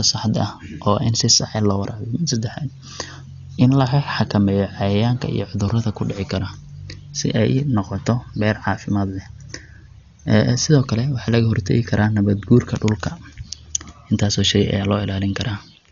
saxda ah oo in si sax eh loo warabiyo. sedaxaad, in laga xakameeyo iyo cudurada kudhici karo si ay unoqoto ber caafimaad leh. Ee sidokale waxa laga hor tegi karaa nabaad gurka dhulka. intaas oo shey aya loo ilaalin karaa